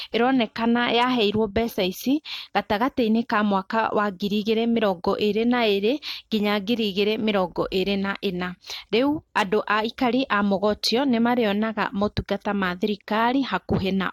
ĩronekana ya heirwo mbeca ici gatagatĩ-inĩ ka mwaka wa ngiri igĩrĩ mĩrongo ĩrĩ na ĩrĩ nginya ngiri igĩrĩ mĩrongo ĩrĩ na ĩna. Rĩu andũ aikari a Mogotio nĩ marĩonaga motungata ma thirikari hakuhĩ na